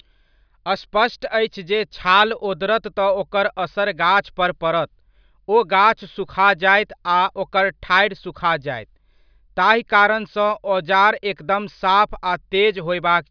स्पष्ट अछि जे छाल ओदरत तऽ ओकर असर गाछपर पड़त, ओ गाछ सुखा जायत आ ओकर ठाढ़ि सुखा जायत, ताहि कारणसँ ओजार एकदम साफ आ तेज होबय